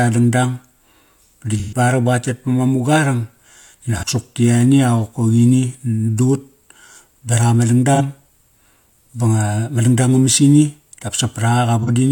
dangdang. Dagiam barang ba qa tet pama muga arang dinak suk ti yan, a qokoqini na dut berak ama dangdang ba nga, ma dangdang nga mas ini. Dap sapraqa qa vodini